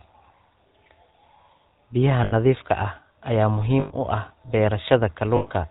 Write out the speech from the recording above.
Biyaha nadiifka ah ayaa muhiim u ah beerashada kalluunka